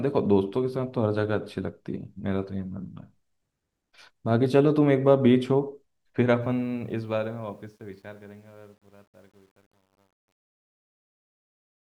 देखो दोस्तों के साथ तो हर जगह अच्छी लगती है मेरा तो ये मानना है बाकी चलो तुम एक बार बीच हो फिर अपन इस बारे में वापस से विचार करेंगे और पूरा तर्क वितर्क हमारा रखेंगे और फिर हम फैसला